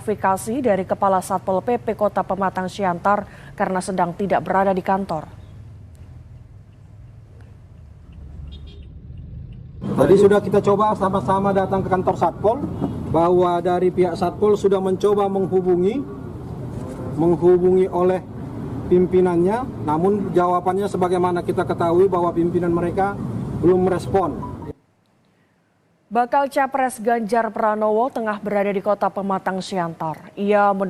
klarifikasi dari Kepala Satpol PP Kota Pematang Siantar karena sedang tidak berada di kantor. Tadi sudah kita coba sama-sama datang ke kantor Satpol bahwa dari pihak Satpol sudah mencoba menghubungi menghubungi oleh pimpinannya, namun jawabannya sebagaimana kita ketahui bahwa pimpinan mereka belum merespon. Bakal Capres Ganjar Pranowo tengah berada di kota Pematang Siantar. Ia